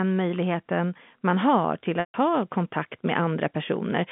möjligheten man har till ha kontakt med andra personer.